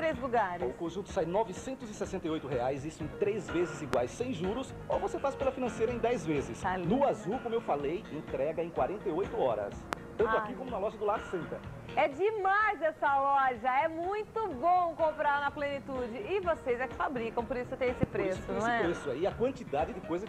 três lugares? O conjunto sai R$ 968, reais, isso em três vezes iguais, sem juros, ou você faz pela financeira em dez vezes. Tá no azul, como eu falei, entrega em 48 horas tanto aqui como na loja do Lar Santa. É demais essa loja, é muito bom comprar na plenitude. E vocês é que fabricam, por isso tem esse preço, por isso, não esse é? Preço. E a quantidade de coisa que